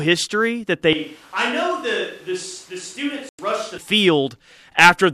history that they? I know the the the students rushed the field after